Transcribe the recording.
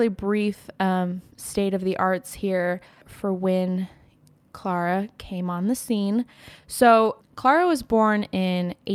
brief um, state of the arts here for when Clara came on the scene. So, Clara was born in